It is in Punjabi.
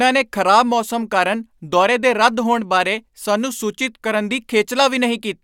ਨੇ ਖ਼ਰਾਬ ਮੌਸਮ ਕਾਰਨ ਦੌਰੇ ਦੇ ਰੱਦ ਹੋਣ ਬਾਰੇ ਸਾਨੂੰ ਸੂਚਿਤ ਕਰਨ ਦੀ ਖੇਚਲਾ ਵੀ ਨਹੀਂ ਕੀਤੀ।